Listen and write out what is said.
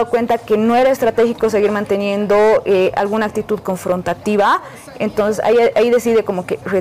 cuenta que no era estratégico seguir manteniendo eh, alguna actitud confrontativa, entonces ahí decide como que